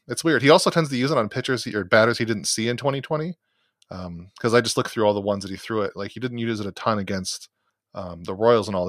it's weird. He also tends to use it on pitchers or batters he didn't see in 2020. Because um, I just looked through all the ones that he threw it. Like he didn't use it a ton against um, the Royals and all